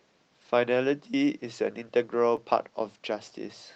finality is an integral part of justice